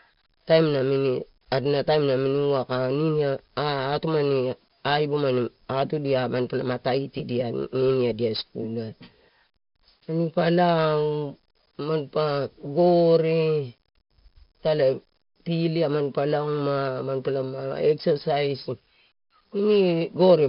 taim namini adinataim namini waka nini a atumani abumani atudia manpa la taitidia niniadia skul ai tanipa lao manpa gore ita fil ai manpa lauma manpa lama eksesais ini gore